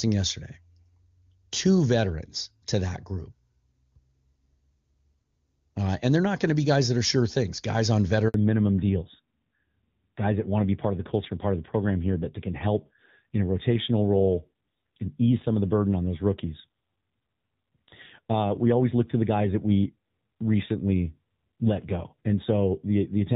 yesterday, two veterans to that group uh, and they're not going to be guys that are sure things, guys on veteran minimum deals, guys that want to be part of the culture and part of the program here, but that can help in a rotational role and ease some of the burden on those rookies. Uh, we always look to the guys that we recently let go. And so the, the